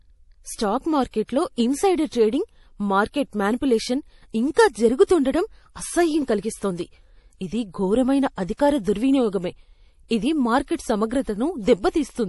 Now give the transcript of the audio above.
Stock మార్కెట్లో insider trading, market manipulation ఇంకా జరుగుతుండడం అసహ్యం కలిగిస్తోంది. ఇది ఘోరమైన అధికార దుర్వినియోగమే, ఇది మార్కెట్ సమగ్రతను దెబ్బతీస్తుంది.